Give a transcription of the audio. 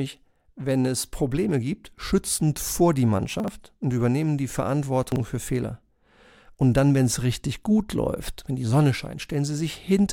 nämlich wenn es Probleme gibt, schützend vor die Mannschaft und übernehmen die Verantwortung für Fehler. Und dann, wenn es richtig gut läuft, wenn die Sonne scheint, stellen sie sich hinter